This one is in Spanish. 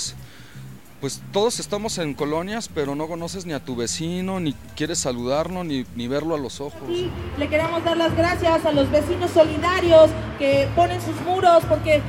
pues todos estamos en colonias, pero no conoces ni a tu vecino, ni quieres saludarlo, ni, verlo a los ojos. le queremos dar las gracias a los vecinos solidarios que ponen sus muros, porque